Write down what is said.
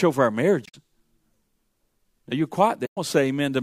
over our marriages. Now, you're quiet there, going to say amen to